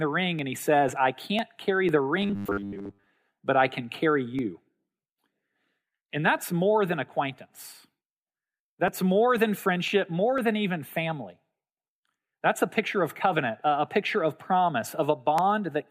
the ring and he says, I can't carry the ring for you, but I can carry you. And that's more than acquaintance. That's more than friendship, more than even family. That's a picture of covenant, a picture of promise, of a bond that